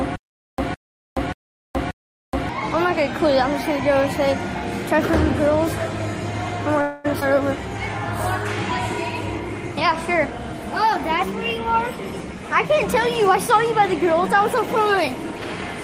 I'm not gonna quit. I'm just gonna go and say, try for the girls. I want to start over. Yeah, sure. Oh, that's where you are? I can't tell you. I saw you by the girls. I was so front. Really?